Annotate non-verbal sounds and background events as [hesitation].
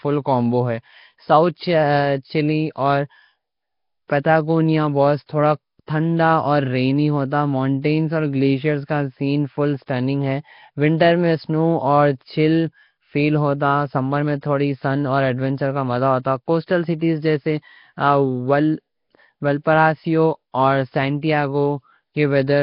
فل کومبو ہے۔ ساوتھ [hesitation] چِلی [hesitation] اور پتاگونیا بس تھوڑا ٹھنڈا اور رینی ہوتا، مانٹینز اور گلیشئرز کا سین فل سٹننگ ہے۔ ونٹر میں سنو اور چِل فیل ہوتا، سمر میں تھوڑی سَن اور ایڈونچر کا مزہ ہوتا۔ کوسٹل سٹیز جیسے والپارائیسو یا سانتیاگو